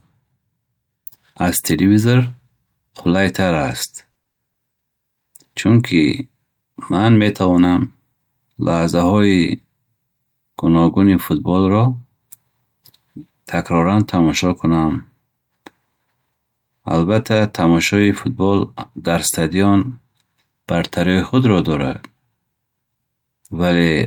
аз телевизор қуллайтар аст. Чунки, ман метавонам лаҳзаҳои гуногуни футболро такроран тамошо кунам. Албатта тамошои футбол дар стадион бартариҳои худро дорад. Вале